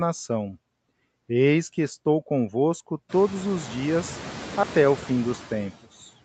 encarnação. Eis que estou convosco todos os dias até o fim dos tempos.